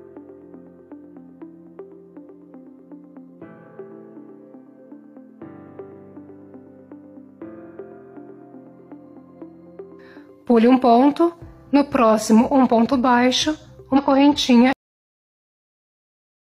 Pule um ponto, no próximo um ponto baixo, uma correntinha